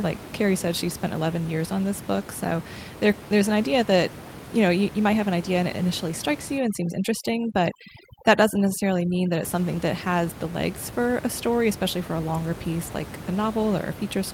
Like Carrie said, she spent 11 years on this book, so there there's an idea that you know you, you might have an idea and it initially strikes you and seems interesting, but that doesn't necessarily mean that it's something that has the legs for a story, especially for a longer piece like a novel or a feature